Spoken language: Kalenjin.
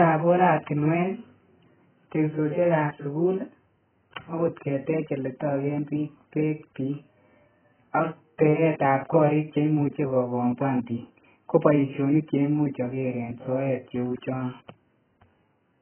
ab oratinwek, teksosiek ab sukul i, akot ketej oletoken beek biik ak teket ab korik cheimuche kokombwan biik ko boishonik cheimuche aker en soet cheuchono.